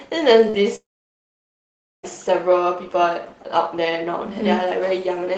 it does this several people out there they are like very young and